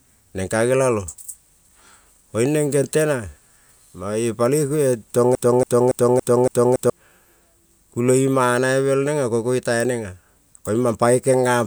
neng ka gelalo, koiung neng genteng nae paloi tonge gulol manave bel neng-a ko koita neng-a, koiung mang paei kengampe